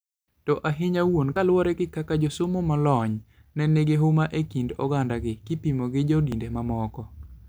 To ahinya wuon kaluwore gi kaka josomo molony ne nigi huma e kind ogandagi, kopimgi gi jo dinde mamoko.